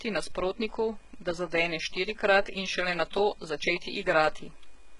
nasprotniku, da zadene štirikrat, in šele nato začeti igrati.